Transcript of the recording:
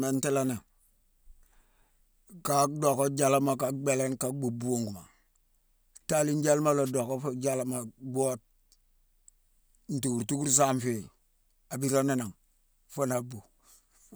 mintela ni. Ka dhocké jalama, ka bhéléne, ka buu bunguma. Talinghjalema la docka fu jalama bhoode: ntukurtukur saame fi, a birani nangh, fu na bu.